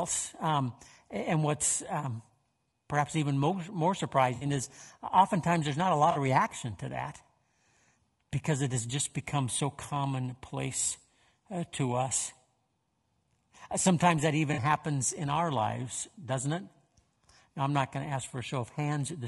else. Um, and what's um, perhaps even more, more surprising is oftentimes there's not a lot of reaction to that because it has just become so commonplace uh, to us. Uh, sometimes that even happens in our lives, doesn't it? Now, I'm not going to ask for a show of hands